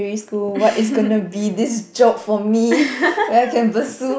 school what is going be this job for me when I can pursue